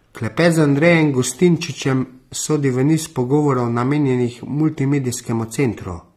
Klepet z Andrejem Gustinčičem sodi v niz pogovorov, namenjenih Multimedijskemu centru.